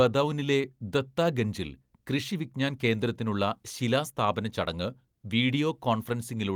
ബദൗനിലെ ദത്താഗൻജിൽ കൃഷി വിജ്ഞാൻ കേന്ദ്രത്തിനുള്ള ശിലസ്ഥാപനചടങ്ങ് വീഡിയോ കോൺഫറൻസിങ്ങിലൂടെ